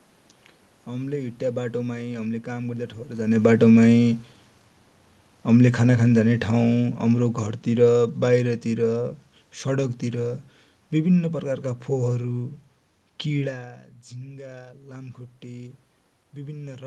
हमिले हिट्ट्या बाटो माइ, हम्ले काम गर्ने ठाउर झाने बाटो माइ, हमिले खाना खान झाने ठाउ, हम्रो घर तिर, बाहिर तिर, सडक तिर बिभिन्न प्रकारका फोहोरहरु, किरा, झिगा, लामखुट्टे, बिभिन्न रसायन